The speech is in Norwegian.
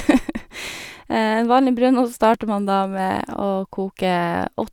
En vanlig brunost starter man da med å koke